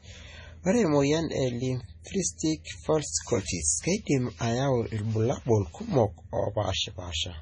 Ore emoyian e Lymphocytic vasculitis keidim ayau ibulabul kumok opashpasha